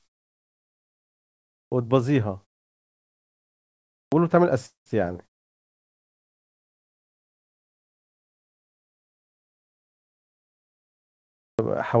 وتبازيها بيقولوا بتعمل اسيست يعني لب- حواليك